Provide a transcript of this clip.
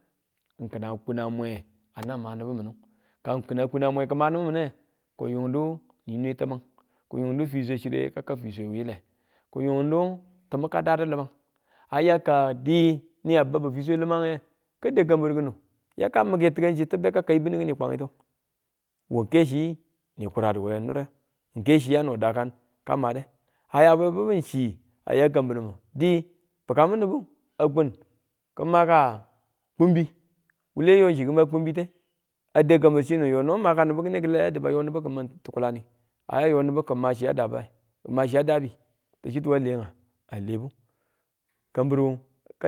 n kin a kun a mwe a nang ma nibu mindu ka kin a kun a mwe ki ma nibu minde kiyung du ni mwe tamang ki yungdu fi swe chire kau fi swe wu yile, ki yungdu timu ka dadu limang a ya ka di ni a babu fi swe limange ka dau kambir kinu yaka mike tikanchi titu be kai bunnu kwangtu, wu ke chi ni kuradu we nire, n ke chi a no dakan ka made a ya we bubu n chi, a ya kambirumu dii bukambu nibu a kun ki maka kumbi wule yo kima kumbite a dau kambir chinu yono maka nibe kila ya dab a yo nibu kimang tikulani a yo nibu ki ma chiya dabe, kima chiya dabi tichituwa a lenga a lebu kambiru ka